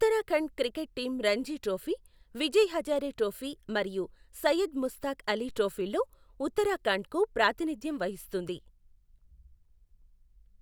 Uttarakhand cricket team Ranji trophy, Vijay Hazare trophy మరియు సయ్యద్ ముస్తాక్ అలీ ట్రోఫీల్లో ఉత్తరాఖండ్కు ప్రాతినిధ్యం వహిస్తుంది.